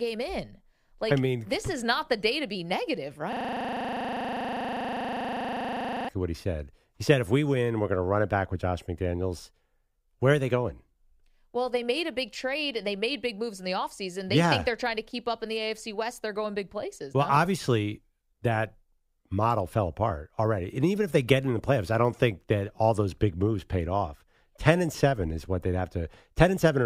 game in. Like, I mean, this is not the day to be negative, right? what he said. He said, if we win, we're going to run it back with Josh McDaniels. Where are they going? Well, they made a big trade and they made big moves in the offseason. They yeah. think they're trying to keep up in the AFC West. They're going big places. Well, no? obviously, that model fell apart already. And even if they get in the playoffs, I don't think that all those big moves paid off. 10 and 7 is what they'd have to 10 and 7 or